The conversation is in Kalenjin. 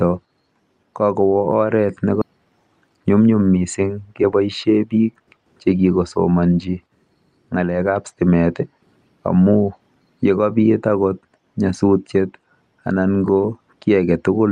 kokowo oret Nyumnyum mising keboisie biik chekikosomanji ng'alekab stimet amu yekabit akot nyasutiet anan ko kiy age tugul